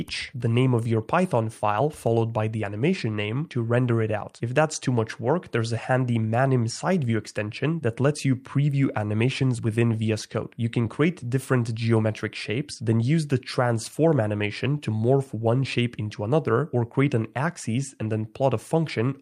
the name of your Python file followed by the animation name to render it out. If that's too much work, there's a handy manim side view extension that lets you preview animations within VS Code. You can create different geometric shapes, then use the transform animation to morph one shape into another or create create an axis and then plot a function